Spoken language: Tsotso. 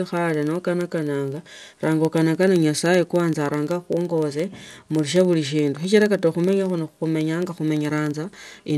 lukhale no okanakananga ranga ukanekane nyasaye kwanza anange akhungose mi shila sindu sichila ukhumenya khuno khumonyanga khu neema khuyanze